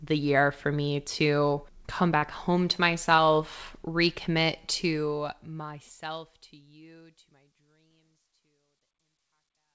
the year for me to come back home to myself, recommit to myself, to you, to my dreams, to the impact that